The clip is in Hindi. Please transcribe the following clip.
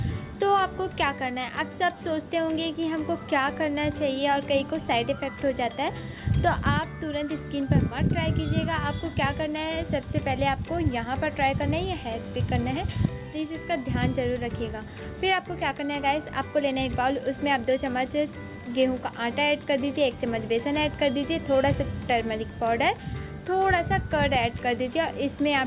तो आपको क्या करना है आप सब सोचते होंगे कि हमको क्या करना चाहिए और कहीं को साइड इफ़ेक्ट हो जाता है तो आप तुरंत स्किन पर मत ट्राई कीजिएगा आपको क्या करना है सबसे पहले आपको यहाँ पर ट्राई करना है या हेड पे करना है तो इस इसका ध्यान जरूर रखिएगा फिर आपको क्या करना है गाइस आपको लेना है एक बाउल उसमें आप दो चम्मच गेहूं का आटा ऐड कर दीजिए एक चम्मच बेसन ऐड कर दीजिए थोड़ा सा टर्मरिक पाउडर थोड़ा सा कर्ड ऐड कर दीजिए और इसमें आप